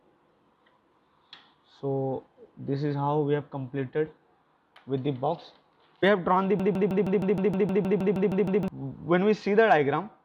so this is how we have completed with the box we have drawn the when we see the diagram